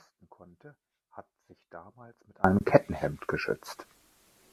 leisten einem Kettenhemd geschützt.